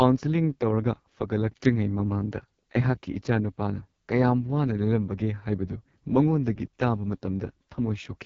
Counselling ꯇꯧꯔꯒ ꯐꯒꯠꯂꯛꯇ꯭ꯔꯤꯉꯩ ꯃꯃꯥꯡꯗ ꯑꯩꯍꯥꯛꯀꯤ ꯏꯆꯥꯅꯨꯄꯥꯅ ꯀꯌꯥꯝ ꯋꯥꯅ ꯂꯦꯜꯂꯝꯕꯒꯦ ꯍꯥꯏꯕꯗꯨ ꯃꯉꯣꯟꯗꯒꯤ ꯇꯥꯕ ꯃꯇꯝꯗ ꯊꯝꯃꯣꯏ ꯁꯣꯛꯈꯤ ꯫